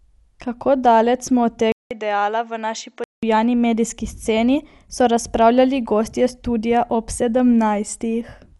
Kako daleč smo od tega ideala v naši podivjani medijski sceni, so razpravljali gostje Studia ob sedemnajstih.